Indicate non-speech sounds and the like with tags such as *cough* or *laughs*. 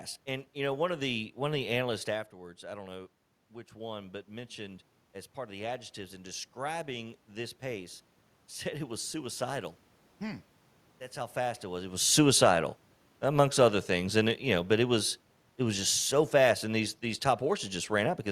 and you know, one of the one of the analysts afterwards, I don't know which one, but mentioned as part of the adjectives in describing this pace, *laughs* said it was suicidal. Hmm. That's how fast it was. It was suicidal, amongst other things, and it, you know, but it was it was just so fast, and these these top horses just ran out because